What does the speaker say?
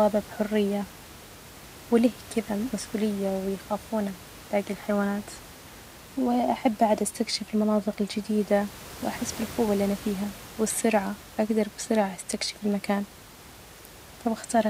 الغابة بحرية، ولية كدة مسؤول ويخافونة باجي الحيوانات، وأحب اقعد أستكشف المناطق الجديدة وأحس بالقوة اللي أنا فيها، والسرعة أجدر بسرعة أستكشف المكان، فبختار